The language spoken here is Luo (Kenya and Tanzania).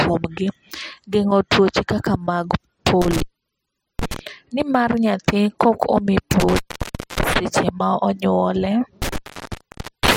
kuom gi geng'o tuoche kaka mag polio. Nimar nyathi kok omi seche monyuolie